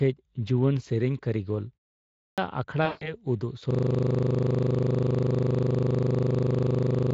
ᱡᱩᱣᱟᱹᱱ ᱥᱮᱨᱮᱧ ᱠᱟᱹᱨᱤᱜᱚᱞ ᱟᱭᱟᱜ ᱟᱠᱷᱲᱟ ᱩᱫᱩᱜ ᱥᱚᱫᱚᱨ